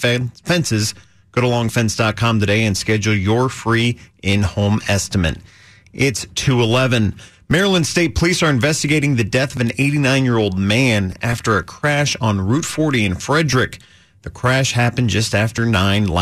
fences. Go to longfence.com today and schedule your free in home estimate. It's 211. Maryland State Police are investigating the death of an 89 year old man after a crash on Route 40 in Frederick. The crash happened just after 9